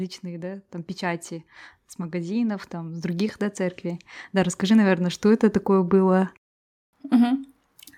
различные, да, там печати с магазинов, там, с других, да, церквей. Да, расскажи, наверное, что это такое было? Угу.